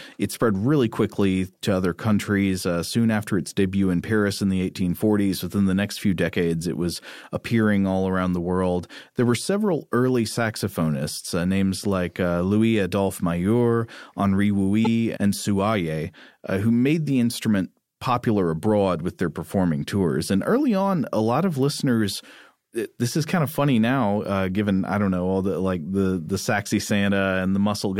it spread really quickly to other countries uh, soon after its debut in Paris in the 1840s. Within the next few decades, it was appearing all around the world. There were several early saxophonists, uh, names like uh, Louis Adolphe Mayeur, Henri Wuille, and Soualle, uh, who made the instrument popular abroad with their performing tours. And early on, a lot of listeners it, this is kind of funny now, uh, given I don't know all the like the the sexy Santa and the muscle